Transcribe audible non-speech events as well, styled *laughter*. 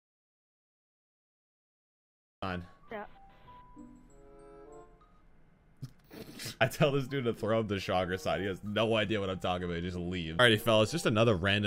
sign. Yeah. *laughs* I tell this dude to throw him the Shogger side. He has no idea what I'm talking about. He just leaves. Alrighty, fellas, just another random